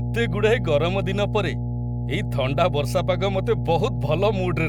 ଏତେ ଗୁଡ଼ାଏ ଗରମ ଦିନ ପରେ, ଏଇ ଥଣ୍ଡା ବର୍ଷା ପାଗ ମୋତେ ବହୁତ ଭଲ ମୁଡ୍‌ରେ